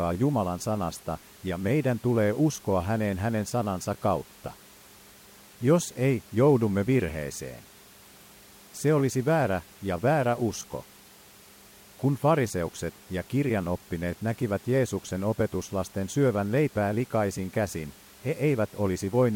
Jumalan sanasta ja meidän tulee uskoa häneen hänen sanansa kautta. Jos ei, joudumme virheeseen. Se olisi väärä ja väärä usko. Kun fariseukset ja kirjanoppineet näkivät Jeesuksen opetuslasten syövän leipää likaisin käsin, he eivät olisi voineet